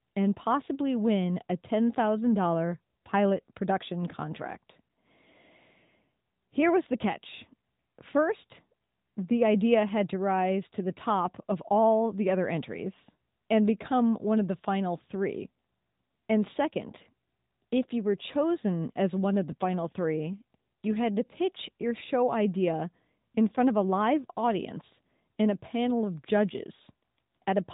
and possibly win a $10,000 pilot production contract. Here was the catch. First, the idea had to rise to the top of all the other entries and become one of the final three. And second, if you were chosen as one of the final three you had to pitch your show idea in front of a live audience and a panel of judges at a